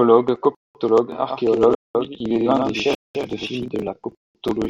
Philologue, coptologue, archéologue, il est l'un des chefs de file de la coptologie